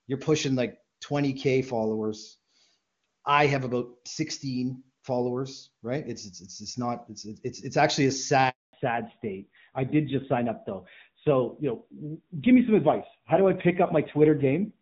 You're pushing like 20k followers. I have about 16 followers, right? It's it's it's, it's not it's it's it's actually a sad sad state. I did just sign up though. So, you know, give me some advice. How do I pick up my Twitter game?